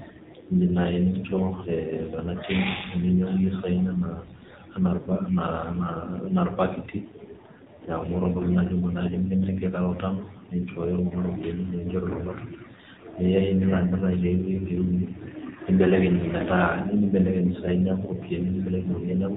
change ninyang'u iyie saen anaa irbakiti amu ore naaji orbakit obo nemiri inkeek are otano, nichooyo kuna ropiyiani nikichori orbakit niya iyie nilo amir tiai weji ikeek uni ,nibelekeng' isaen neeku iropiyiani, nibelekeng' iropiyiani neeku